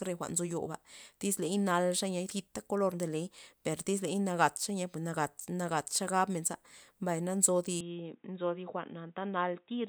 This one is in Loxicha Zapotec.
re jwa'n nak nzoyoba tyz nalxa nya sipta kolor ndoley per tyz ley nagatxa nya pues nagat pues nagatxa gabmen za, mbay na nzo thi nzo thi jwa'n anta nal tir